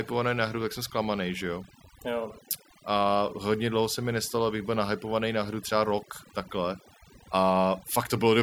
nahypovaný na hru, tak jsem zklamaný, že jo? Jo. A hodně dlouho se mi nestalo, abych byl nahypovaný na hru třeba rok, takhle. A fakt to bylo